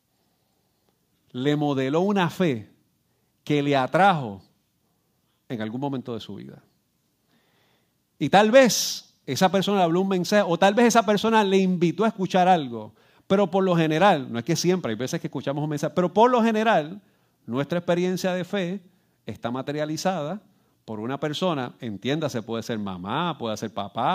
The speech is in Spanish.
le modeló una fe que le atrajo en algún momento de su vida. Y tal vez esa persona le habló un mensaje o tal vez esa persona le invitó a escuchar algo, pero por lo general, no es que siempre, hay veces que escuchamos un mensaje, pero por lo general nuestra experiencia de fe está materializada por una persona, entiéndase, puede ser mamá, puede ser papá,